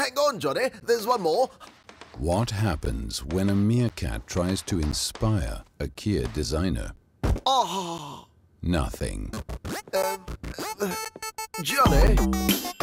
hang on, Johnny, there's one more. What happens when a meerkat tries to inspire a Kia designer? Oh! Nothing. Um, uh, Johnny?